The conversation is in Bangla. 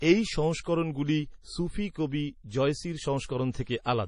এই সংস্করণগুলি সুফি কবি জয়সীর সংস্করণ থেকে আলাদা।